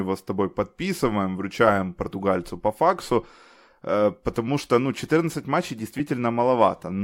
его с тобой подписываем, вручаем португальцу по факсу. Э, потому что, ну, 14 матчей действительно маловато.